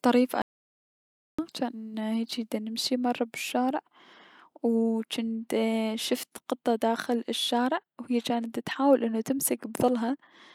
طريف اني جنا هيجي د نمشي بالشارع وو- جنت ايي- شفت قطة داخل الشارع و هي جانت دتحاول انو تمسك بظلها